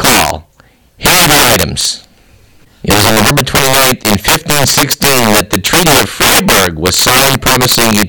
call. Here are the items. It was on November 29th in 1516 that the Treaty of Freiburg was signed promising